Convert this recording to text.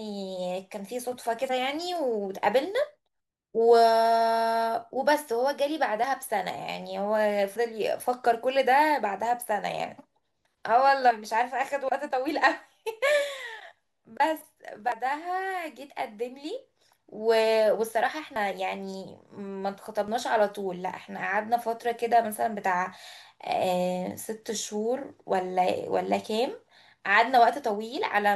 يعني كان في صدفة كده يعني واتقابلنا و... وبس هو جالي بعدها بسنة يعني هو فضل يفكر كل ده بعدها بسنة يعني اه والله مش عارفة اخد وقت طويل قوي بس بعدها جيت قدم لي و... والصراحة احنا يعني ما اتخطبناش على طول لا احنا قعدنا فترة كده مثلا بتاع اه ست شهور ولا ولا كام قعدنا وقت طويل على